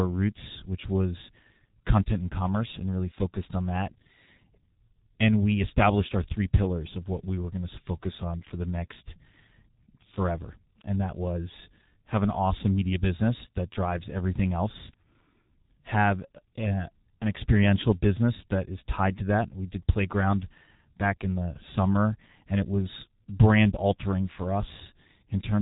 our roots, which was content and commerce, and really focused on that. And we established our three pillars of what we were going to focus on for the next forever. And that was have an awesome media business that drives everything else, have a, eh, an experiential business that is tied to that. We did Playground back in the summer, and it was brand altering for us in terms